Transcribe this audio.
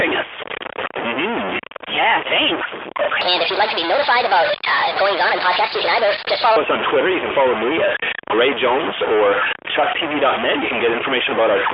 us. Mm-hmm. Yeah, thanks. And if you'd like to be notified about uh, goings on at the podcast, you can either just follow us on Twitter. You can follow me at Gray Jones or chucktv.net. You can get information about our Twitter